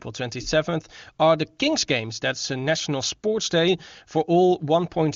27th, are the King's Games. That's a national sports day for all 1.2